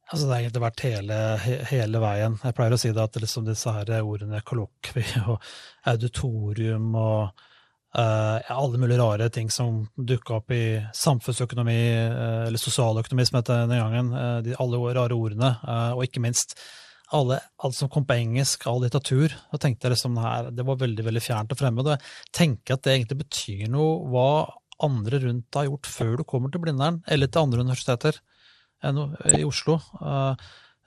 Altså, det har egentlig vært hele, hele, veien. Jeg pleier å si det at liksom disse her ordene kollokvie og auditorium og uh, alle mulige rare ting som dukka opp i samfunnsøkonomi, uh, eller sosialøkonomi, som het det den gangen, uh, de, alle rare ordene, og ikke minst alle, alt som kom på engelsk, all litteratur, da tenkte jeg liksom her, det var veldig veldig fjernt og fremmed. Og jeg tenker at det egentlig betyr noe hva andre rundt deg har gjort før du kommer til Blindern, eller til andre universiteter. Eh, i Oslo. Eh,